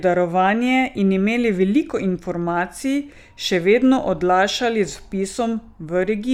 darovanje in imeli veliko informacij, še vedno odlašali z vpisom v